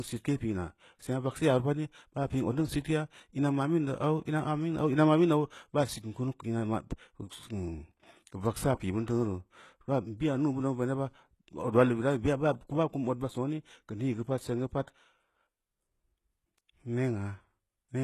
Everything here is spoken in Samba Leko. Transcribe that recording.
sitka pina seŋgu vaksi yayi sengu ba ot niŋ sitkeya ina mamin au-ina mamin au ba sitkuna ku ina ma mm ku vaksa pi bu ntiŋru ba biya bʊuburʊu vɛnɛba ot wal bu bira ba kum ot ba sone’ ku nigu pa’at sengu’u pa’at nneyaa’! Nne